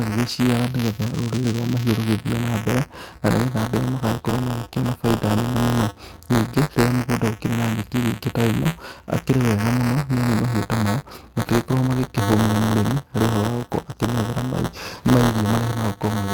magĩgĩciarana, nĩgetha rũrĩrĩ rwa mahiũ rũgĩthiĩ na mbere, na nĩgetha andũ aya magagĩkorwo magĩkĩona bainda nene mũno, ningĩ rĩrĩa mũgũnda ũkĩrĩ na nyeki nene ta ĩno akĩrĩ wega mũno, nĩamu mahiũ ta maya matigĩkoragwo magĩkĩhũmia mũrĩmi harĩ ũhoro wa gũkorwo akĩmethera mario marĩa magũkorwo